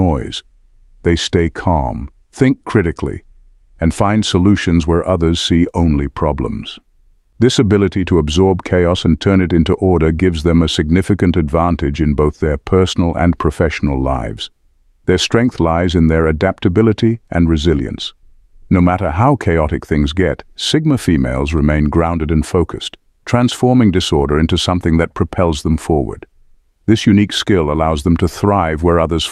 noise. They stay calm, think critically, and find solutions where others see only problems. This ability to absorb chaos and turn it into order gives them a significant advantage in both their personal and professional lives. Their strength lies in their adaptability and resilience. No matter how chaotic things get, Sigma females remain grounded and focused transforming disorder into something that propels them forward. This unique skill allows them to thrive where others